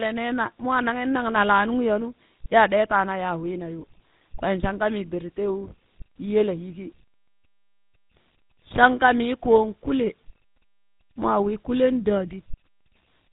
nee na; mwaa ananghen nang na laana nung yaa nu yaa ɗee taana yaa wiina yo; kween shankha mii Berteu yele yikii. Shanka mi koon Kule, mwaa wi kuleen daadit